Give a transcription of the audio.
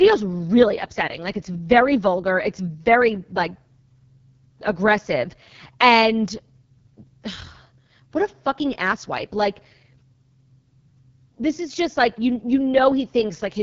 video is really upsetting. Like, it's very vulgar. It's very, like, aggressive. And what a fucking asswipe. Like, this is just like you you know he thinks like his